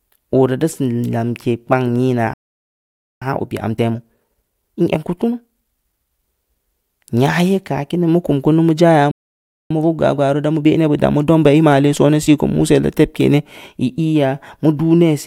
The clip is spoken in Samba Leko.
Oo raa, da siin lamke kpang nyii naahaa oo pii ya am temu, n'eg nkud kunu, nya ye kii aah kiini, mu kum kunu mu jaa yaa, mu vug ya gba ruu, da mu beh nebbeudda mu dom beu ya, ii mala sone sii ko? Mu selaa? Tebke neh, ii iyaa, mu duu ne